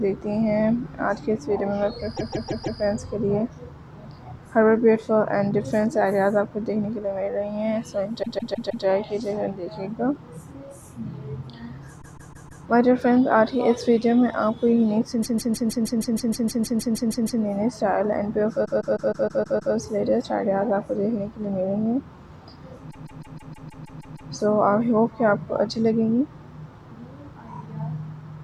देखती हैं आज के इस वीडियो में मैं अपने फ्रेंड्स के लिए हर ब्यूटीफुल एंड डिफरेंट आइडियाज़ आपको देखने के लिए मिल रही हैं सो एंजॉय कीजिएगा देखिएगा My dear friends, आज ही इस वीडियो में आपको यूनिक से नए style and beautiful latest ideas आपको देखने के लिए मिलेंगे सो आई होप कि आपको अच्छी लगेंगी